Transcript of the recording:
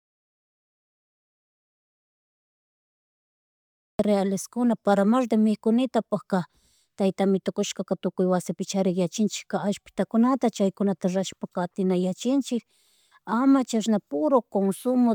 ñukanchik cereales kuna, para mas de mikunanitapaka tayta amitokushkaka tukuy wasipi chariyachinchika allpitakunata, chaykunata rashpa, katina yachinchik ama chashna puro consumo